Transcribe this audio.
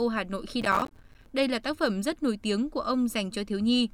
Hà Nội khi đó. Đây là tác phẩm rất nổi tiếng của ông dành cho thiếu nhi.